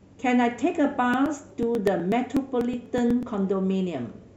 can I take a bus to The Metropolitan Condominium